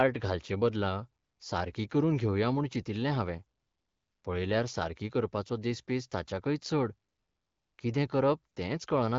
Part घालचे बदला सारकी करून घेवया म्हूण चिंतिल्लें हावें, पळयल्यार सारकी करपाचो देस्पेस ताच्याकय चड. कितें करप तेंच कळना